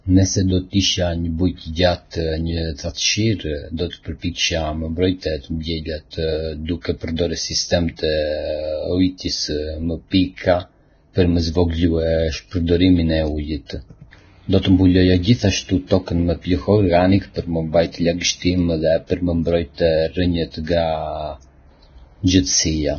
Nëse do të isha një bujk gjatë një thatësire, do të përpiqesha me mbrojtë të mbjellat duke përdorë sisteme të ujitjes me pika për me zvogëlue shpërdorimin e ujit. Do të mbuloja gjithashtu tokën me pleh organik për me mbajtë lagështinë dhe për me mbrojtë rrënjët nga nxehtësia.